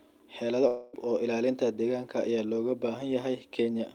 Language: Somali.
Xeelado oo ilaalinta deegaanka ayaa looga baahan yahay Kenya.